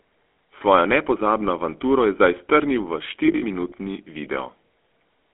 Svojo nepozabno avanturo je zdaj strnil v štiriminutni video.